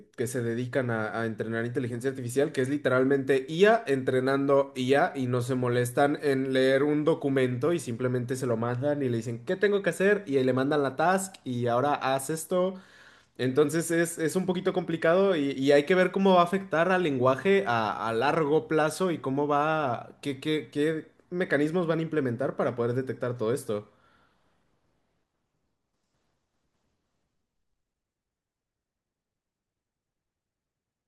que se dedican a, a entrenar inteligencia artificial, que es literalmente IA entrenando IA y no se molestan en leer un documento y simplemente se lo mandan y le dicen, ¿qué tengo que hacer? Y ahí le mandan la task y ahora haz esto. Entonces es, es un poquito complicado y, y hay que ver cómo va a afectar al lenguaje a, a largo plazo y cómo va, qué, qué, qué mecanismos van a implementar para poder detectar todo esto.